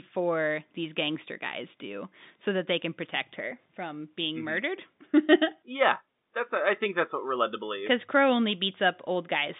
before these gangster guys do so that they can protect her from being mm-hmm. murdered. yeah. That's I think that's what we're led to believe. Because Crowe only beats up old guys,